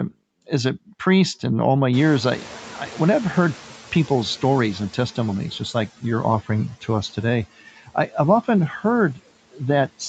is a priest in all my years, I, I when I've heard people's stories and testimonies, just like you're offering to us today. I, have often heard that